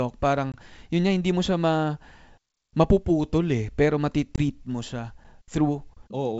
Doc, parang yun niya, hindi mo siya ma, mapuputol eh, pero matitreat mo siya through oh,